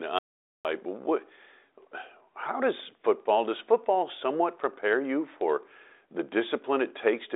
on life, what, how does football? Does football somewhat prepare you for the discipline it takes to